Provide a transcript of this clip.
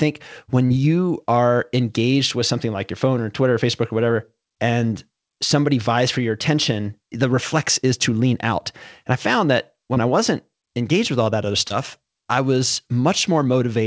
think when you are engaged with something like your phone or Twitter or Facebook or whatever, and somebody vies for your attention, the reflex is to lean out. And I found that when I wasn't engaged with all that other stuff, I was much more motivated